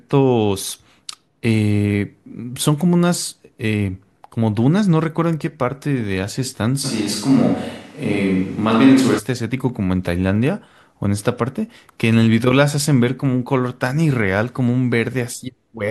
ciertos eh, son como unas, eh, como dunas, no recuerdo en qué parte de Asia están, si es como, eh, más bien en sureste asiático, como en Tailandia o en esta parte, que en el video las hacen ver como un color tan irreal, como un verde así